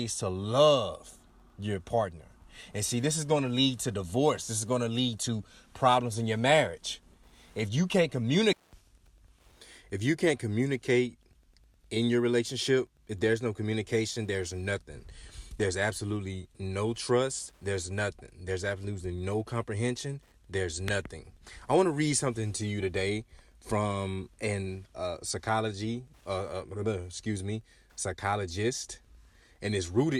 to love your partner. And see, this is going to lead to divorce. This is going to lead to problems in your marriage. If you can't communicate, if you can't communicate in your relationship, there's no communication, there's nothing. There's absolutely no trust, there's nothing. There's absolutely no comprehension, there's nothing. I want to read something to you today from an uh, psychology, uh, uh, excuse me, psychologist, and it's rooted